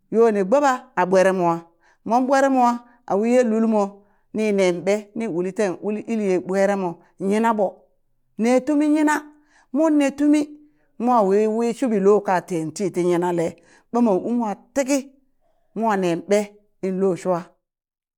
yoni gboba a ɓweremwa mon ɓweremwa awi ye lulmo nin neen ɓe? ni uli ten ilye ɓweremo yina ɓo, ne tumi yini mon ne tumi mo wi wi shuɓilo kaa teen tii ti yinale ɓa mon umwan tiki mwa nen ɓe? in lo shwa?